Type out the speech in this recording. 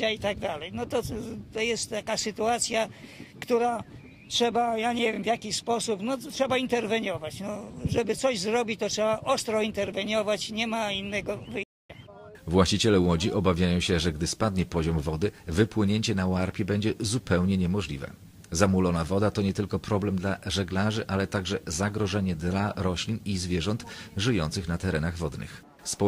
i tak dalej. No to, to jest taka sytuacja, która trzeba, ja nie wiem w jaki sposób, no trzeba interweniować. No, żeby coś zrobić, to trzeba ostro interweniować, nie ma innego wyjścia. Właściciele łodzi obawiają się, że gdy spadnie poziom wody, wypłynięcie na łarpie będzie zupełnie niemożliwe. Zamulona woda to nie tylko problem dla żeglarzy, ale także zagrożenie dla roślin i zwierząt żyjących na terenach wodnych. Społeczny